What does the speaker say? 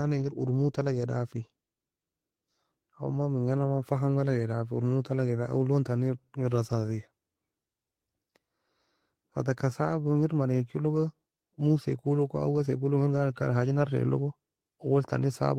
nannae ingir ormood ta'alagi daffi. او man minga igina famga'lagi daffi ormod ta 'alagai, او lontani ingir rasasiya, f taka saba ingir mani enchi logo musekologo او ghaseko logo ingir haje narrie logo, owoltani saba